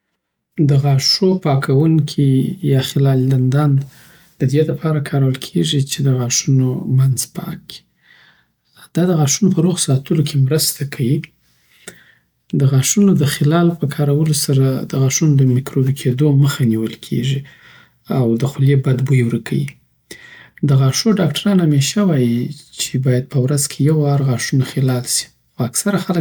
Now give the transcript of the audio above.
د غاښونو پاکوونکي يا خلال دندان د دې لپاره کارول کېږي چې د غاښونومنځ پاک کړي. دا د غاښونو په ورغ ساتلو کې مرسته کوي. دغاښونو د خلال په کارولو سره د غاښونو د مکروبی کیدو مخه نیول کیږی او د خولې بد بوي ورکوی دغاښو ډاکتران همیشه وایی چی باید په ورځ کی یو وار غاښونه خلال سی خو اکثره خلک